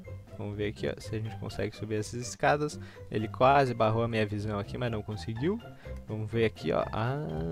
Vamos ver aqui ó, se a gente consegue subir essas escadas. Ele quase barrou a minha visão aqui, mas não conseguiu. Vamos ver aqui, ó. Ah,